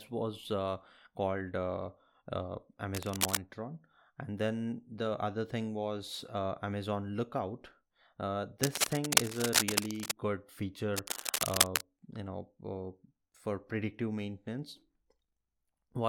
was uh, called uh, uh, amazon monitron and then the other thing was uh, amazon lookout uh, this thing is a really good feature uh, you know for predictive maintenance what